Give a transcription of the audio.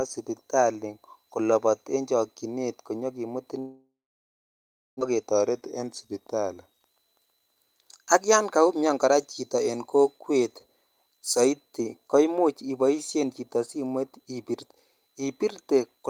sipitali kolopot en chokchinet konyokimut ketoret en sipitali ak yan kaumian chito en kokwet soiti ko imuch iboishen chito simoit ibirtee